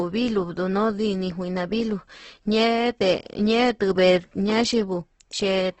viluu ndono vindii junina viluu ñete ñetuver ña'a xhinguu, ye'e